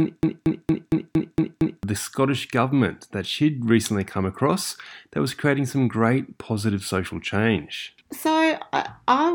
of the Scottish Government that she'd recently come across that was creating some great positive social change. So, I,